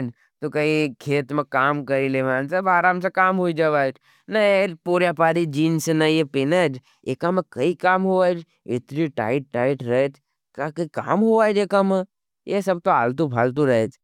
तो कही खेत में काम करी लेवांज। सब आरामसा काम हुई जावाईज। न एक पोर्यापारी जीनस नहीं पेनाज। एक काम कही काम हुईज। इतरी टाइट टाइट रहेज। कहा के काम हुईज ये काम हुईज। ये सब तो अलतु भालतु रहेज।